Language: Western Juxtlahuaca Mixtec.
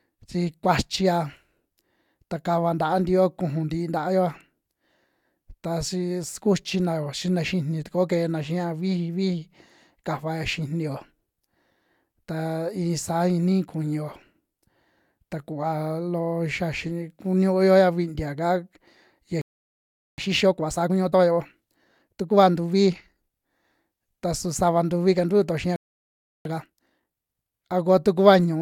Chi kuachia ta kava ntaa ntiyoa, kuju ntii ta'ayoa ta xi sukuchinao, xina xini tukuo keena xia viji, viji kafaya xiiniyo ta isaa inii kuñuo ta kuva loo xia xi kuniuyo'ya vintikia'ka ya xixio kuva saa kuniun tou ya yo'o, tukua ntuvi ta su sava ntuuvi kantuu tuo xia'ka a ko tu kua ñu'u